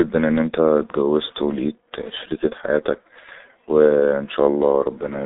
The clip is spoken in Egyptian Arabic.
جداً أن أنت تجوزت ولئيت شريكة حياتك وإن شاء الله ربنا